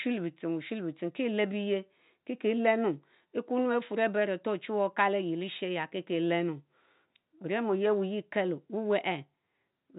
léh bitsem, bu̇shu̇u̇ cen bitsem Ki-Elebo yeh Kikie élénu̇h ékumle befurr ébe aré Ochuweh Okaliyeh usheya ki-E'lenu orém oyéh owéhyiek kelo whu̇whereeh